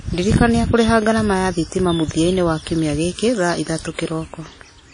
ndirikania kũrĩha ngarama ya thitima mũthia-inĩ wa kiumia gĩkĩ thaa ithatũ kĩroko